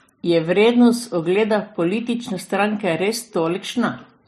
Je vrednost ugleda politične stranke res tolikšna?